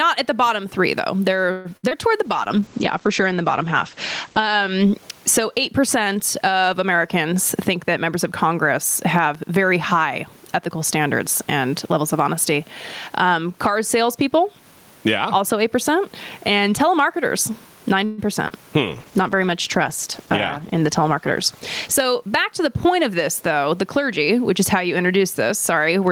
at the bottom three though. They're they're toward the bottom, yeah, for sure in the bottom half. Um, so eight percent of Americans think that members of Congress have very high ethical standards and levels of honesty. Um, cars salespeople, yeah, also eight percent, and telemarketers. 9%. Hmm. Not very much trust uh, yeah. in the telemarketers. So, back to the point of this, though, the clergy, which is how you introduce this. Sorry, we're